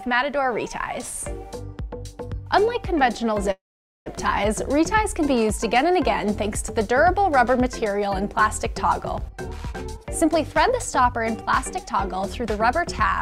Matador Re-Ties. Unlike conventional zip ties, Re-Ties can be used again and again thanks to the durable rubber material and plastic toggle. Simply thread the stopper and plastic toggle through the rubber tab